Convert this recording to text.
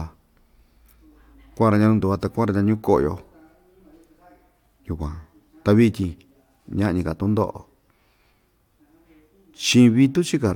kua'an‑ra ndya nunduva ta kua'an‑ra ndya ñuko'yo yukuan ta vityin ña'ñi‑ka tundo'o chi'in vitu chika